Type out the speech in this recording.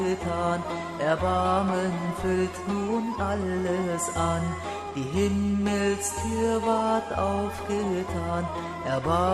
Erbarmen füllt nun alles an. Die Himmelstür ward aufgetan, Erbarmen